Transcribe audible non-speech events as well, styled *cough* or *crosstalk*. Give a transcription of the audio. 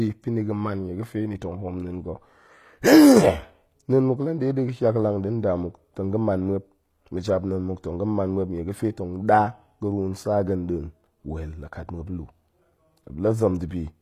ɗi. pa̱ ni ga̱ man nie ga̱ fe ni tong hoom neen ga̱. *noise* neen muk la nɗe ɗi ga̱ ƙiaklang nda̱ nda muk, tong ga̱ man muop, ma̱japneen muk tong ga̱ man muop nie ga̱ fe tong ɗa ga̱ ruun sa ga̱ ɗin wel la kat muop nluu, muop la zem ndibi